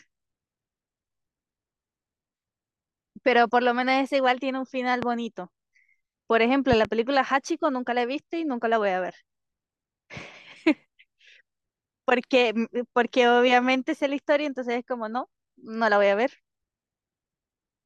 Pero por lo menos esa igual tiene un final bonito. Por ejemplo, la película Hachiko nunca la he visto y nunca la voy a ver. Porque, porque obviamente sé la historia, entonces es como, no, no la voy a ver.